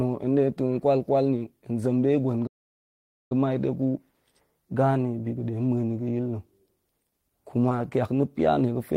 na̱ hen ɗe fan kwal kwal, hen zem de gwen ga̱mai de gu ga̱ ne bi ga̱ de muen ni ga̱yil na̱. Kuma kiak na̱ pya nie ga̱fe